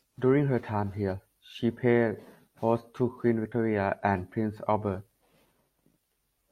During her time here, she played host to Queen Victoria and Prince Albert.